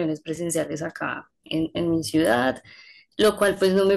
presenciales acá en, en mi ciudad lo cual pues no me